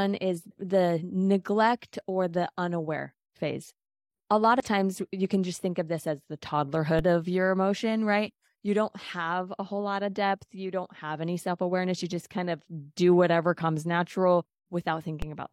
is the neglect or the unaware phase. A lot of times you can just think of this as the toddlerhood of your emotion, right? You don't have a whole lot of depth, you don't have any self-awareness, you just kind of do whatever comes natural without thinking about